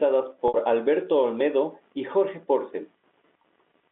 por Alberto Olmedo y Jorge Porcel.